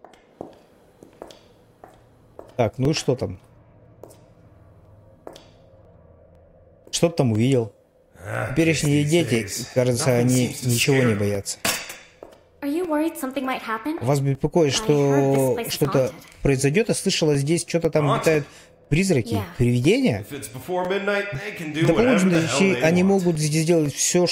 Так, ну и что там? Что ты там увидел? А, Теперешние дети, кажется, они ничего не боятся. Вас беспокоит, что что-то произойдет? Я а слышала, здесь что-то там обитают призраки, yeah. привидения. До полуночи они могут здесь сделать все,